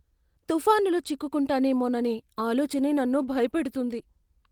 తుఫానులో చిక్కుకుంటానేమోననే ఆలోచనే నన్ను భయపెడుతుంది.